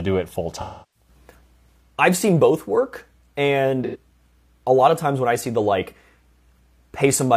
do it full I've seen both work, and a lot of times when I see the like pay somebody